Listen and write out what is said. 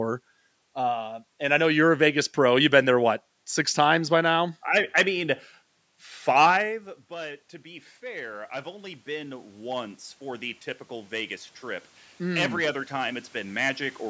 Uh, and I know you're a Vegas pro. You've been there what six times by now. I, I mean, five, but to be fair, I've only been once for the typical Vegas trip. Mm. Every other time, it's been magic or